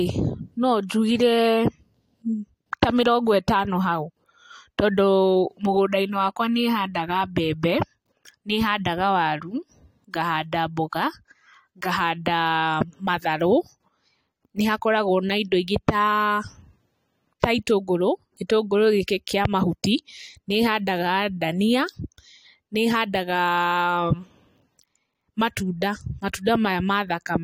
no njugire ta mĩrongo ĩtano hau, tondũ mũgũnda-inĩ wakwa nĩ handaga mbembe, ni handaga waru ngahanda mboga, ngahanda matharũ, nĩ hakoragũo na indo ingĩ ta itũngũrũ, itungũrũ gĩkĩ kĩa mahuti, nĩ handaga ndania, ni handaga matunda matunda maya ma thakame.